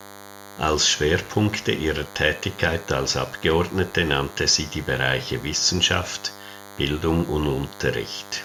Als Schwerpunkte ihrer Tätigkeit als Abgeordnete nannte sie die Bereiche Wissenschaft, Bildung und Unterricht.